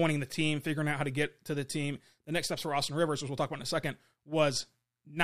joining the team, figuring out how to get to the team. The next steps for Austin Rivers, which we'll talk about in a second, was not